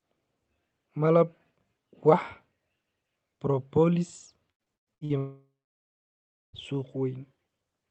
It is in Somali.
malab, wax, propolis, iyo suuq weyn